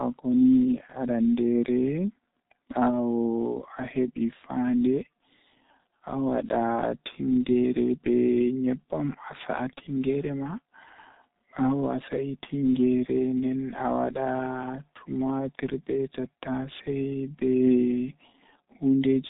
ngal wondi ɗoo aduna, Sabu ɗum njippita jam e waɗtuɗi waɗal ɗi ɓuri laawol. Neɗɗo waɗataa njaŋnguɗi heɓataa semmbugol waɗitde goongɗi ɗam e konngol ɗum. E waɗal ngal, Ko ɗum ndimaagu ɗi njogita waɗude laawol ngam noɗɗude